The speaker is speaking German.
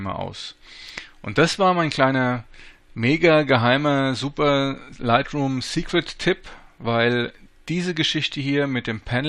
aus. Und das war mein kleiner mega geheimer super Lightroom Secret Tipp, weil diese Geschichte hier mit dem Panel